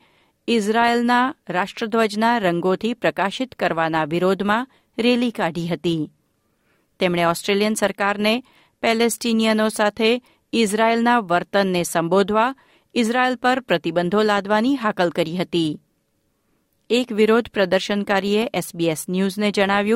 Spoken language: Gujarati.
ઇઝરાયેલના રાષ્ટ્રધ્વજના રંગોથી પ્રકાશિત કરવાના વિરોધમાં રેલી કાઢી હતી તેમણે ઓસ્ટ્રેલિયન સરકારને પેલેસ્ટિનિયનો સાથે ઇઝરાયેલના વર્તનને સંબોધવા ઇઝરાયેલ પર પ્રતિબંધો લાદવાની હાકલ કરી હતી એક વિરોધ પ્રદર્શનકારીએ એસબીએસ ન્યૂઝને જણાવ્યું